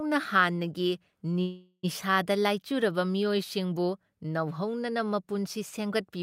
ꯍꯥꯟꯅꯒꯤ ꯅꯤꯁꯥꯗ ꯂꯥꯏꯆꯨꯔꯕ ꯃꯤꯑꯣꯏꯁꯤꯡꯕꯨ ꯅꯧꯍꯧꯅꯅ ꯃꯄꯨꯟꯁꯤ ꯁꯦꯝꯒꯠꯄꯤꯕꯗ